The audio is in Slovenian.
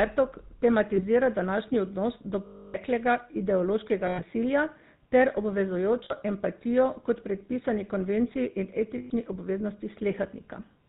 Bertok tematizira današnji odnos do preteklega ideološkega nasilja ter obvezujočo empatijo kot predpisani konvenciji in etični obveznosti slehernika.